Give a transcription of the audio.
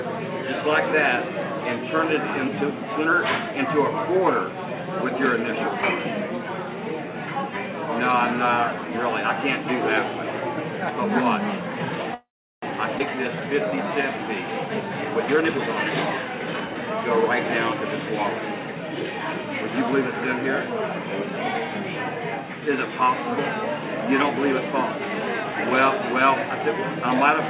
just like that, and turn it into turn it into a quarter with your initials? No, I'm not really. I can't do that one. But watch. I can make this 50 cent piece with your initials on it right now to this wallet. Would you believe it's in here? Is it possible? You don't believe it's possible. Well, well, I, took, I might have